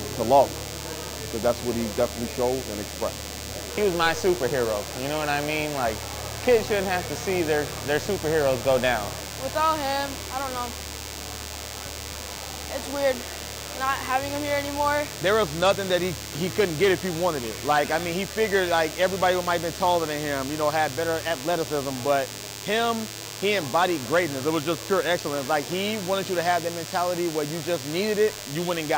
to love, because that's what he definitely showed and expressed. He was my superhero, you know what I mean? Like, kids shouldn't have to see their, their superheroes go down. Without him, I don't know. It's weird not having him here anymore. There was nothing that he, he couldn't get if he wanted it. Like, I mean, he figured like everybody who might have been taller than him, you know, had better athleticism, but him, he embodied greatness. It was just pure excellence. Like he wanted you to have that mentality where you just needed it, you went and